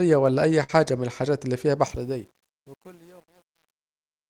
ولا أي حاجة من الحاجات الي فيها بحر ديه، وكل يوم هنزل الشط وهعوم في